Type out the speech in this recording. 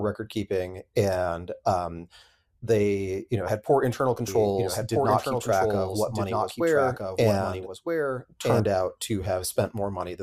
record keeping and um, they you know had poor internal controls, did not keep track of what money was where, and turned out to have spent more money than